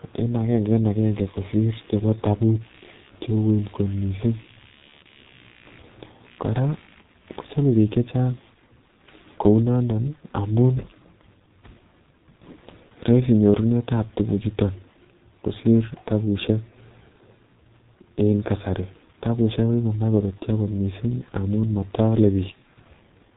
en agenge en agenge kosir chebo tabut cheue kot missing. Koraa kochome bik chechang kounondo nii amun roisi nyorunetab tukuk chuton kosir tabushek en kasari, tabushek ko kikomach kobetyo kot missingamun moto ole bik.